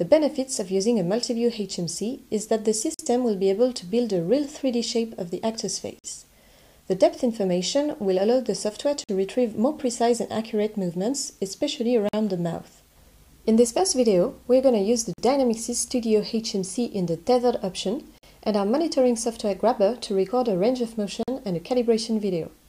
The benefits of using a multi-view HMC is that the system will be able to build a real 3D shape of the actor's face. The depth information will allow the software to retrieve more precise and accurate movements, especially around the mouth. In this first video, we're going to use the Dynamixyz Studio HMC in the Tethered option and our monitoring software Grabber to record a range of motion and a calibration video.